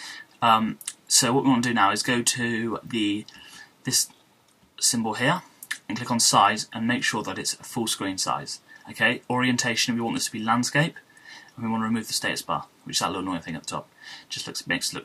um, so what we want to do now is go to the this symbol here and click on size and make sure that it's full screen size. Okay, orientation, we want this to be landscape and we want to remove the status bar, which is that little annoying thing at the top. Just looks makes it look